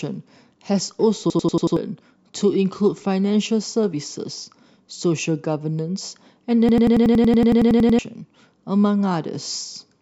has also broadened to include financial services social governance and protection among others